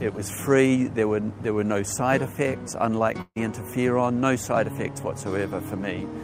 it was free, there were, there were no side effects, unlike with the interferon, no side effects whatsoever for me.